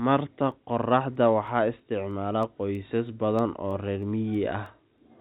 Tamarta qorraxda waxaa isticmaala qoysas badan oo reer miyi ah.